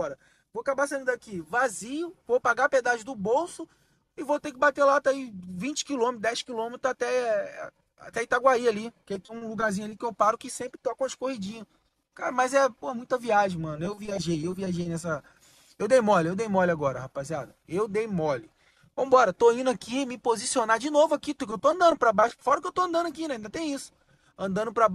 embora. Vou acabar saindo daqui vazio, vou pagar pedágio do bolso e vou ter que bater lá, tá aí 20 km, 10 km até, até Itaguaí ali. Que tem um lugarzinho ali que eu paro que sempre toca umas corridinhas. Cara, mas é, pô, muita viagem, mano. Eu viajei, eu viajei nessa. Eu dei mole, eu dei mole agora, rapaziada. Eu dei mole. Vambora, tô indo aqui, me posicionar de novo aqui, porque eu tô andando para baixo, fora que eu tô andando aqui, né? Ainda tem isso. Andando para